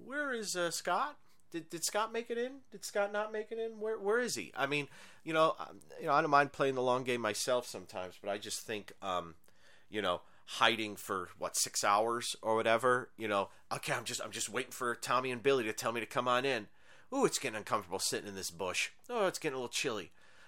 where is uh, Scott? Did, did Scott make it in? Did Scott not make it in? Where where is he? I mean, you know, um, you know, I don't mind playing the long game myself sometimes, but I just think, um, you know, hiding for what six hours or whatever, you know, okay, I'm just I'm just waiting for Tommy and Billy to tell me to come on in Oh, it's getting uncomfortable sitting in this bush. Oh, it's getting a little chilly.